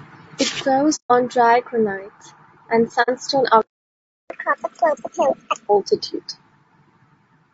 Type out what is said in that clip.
It grows on dry granite and sandstone outcrops of slopes of hills at altitude.